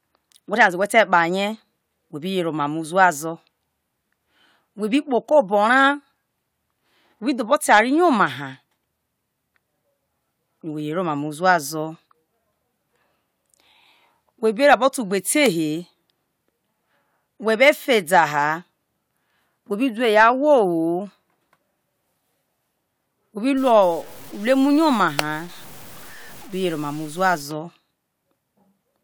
whe te kpa ye whe bi yere omamo uzuazo whe bi kpo oko obo ra whe bi dho bo te oware goma na whe bi yere ema mo uzuazu we bi ra abo te ugbete he we be fa eda ha we be duo eya ahwo ho we be luo uluemu ya ha